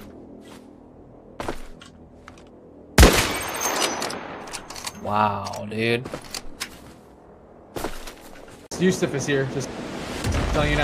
Wow, dude. Yusuf is here. Just telling you now,